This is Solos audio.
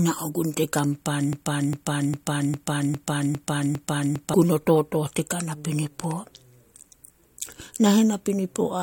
na ogun tei kan pan. gun o totooh tei kana pinipo. Nahen napinipo